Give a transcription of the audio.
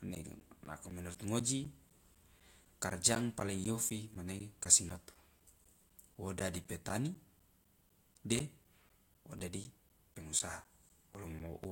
manege nako menurut ngoji karjang paling iofi manege ka sinoto wo dadi petani de wo dadi pengusaha bolo